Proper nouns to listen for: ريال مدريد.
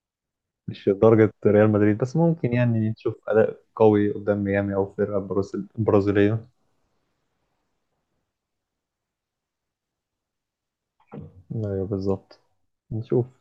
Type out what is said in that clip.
مش لدرجة ريال مدريد بس ممكن يعني نشوف أداء قوي قدام ميامي أو فرقة برازيل- برازيلية أيوه بالظبط نشوف